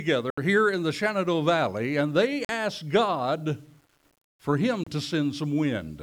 together here in the Shenandoah Valley and they asked God for Him to send some wind.